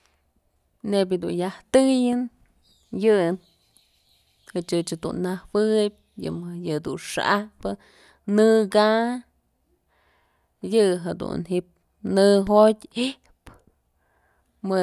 Neyb jedun yaj tëyën yë ëch jadun najueb yëdun xa'ajpë nëka'a yë jedun ji'ib nëjotyë ijpë